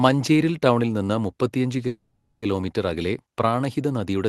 മഞ്ചേരിൽ ടൗണിൽ നിന്ന് മുപ്പത്തിയഞ്ച് കിലോമീറ്റർ അകലെ പ്രാണഹിത നദിയുടെ